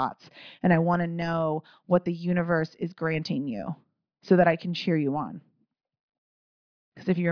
thoughts and I want to know what the universe is granting you so that I can cheer you on. Because if you